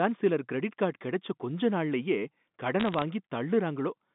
சிலர் credit card கிடைச்ச கொஞ்ச நாள்லையே கடன வாங்கித் தள்ளுறாங்களோ!